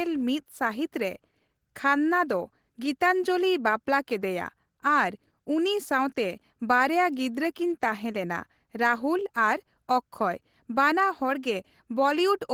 ᱜᱮᱞ ᱢᱤᱛ ᱥᱟᱹᱦᱤᱛ ᱨᱮ ᱠᱷᱟᱱᱱᱟ ᱫᱚ ᱜᱤᱛᱟᱧᱡᱚᱞᱤᱭ ᱵᱟᱯᱞᱟ ᱠᱮᱫᱮᱭᱟ ᱟᱨ ᱩᱱᱤ ᱥᱟᱣᱛᱮ ᱵᱟᱨᱭᱟ ᱜᱤᱫᱽᱨᱟᱹ ᱠᱤᱱ ᱛᱟᱦᱮᱸᱞᱮᱱᱟ, ᱨᱟᱦᱩᱞ ᱟᱨ ᱚᱠᱠᱷᱚᱭ, ᱵᱟᱱᱟ ᱦᱚᱲ ᱜᱮ ᱵᱚᱞᱤᱭᱩᱰ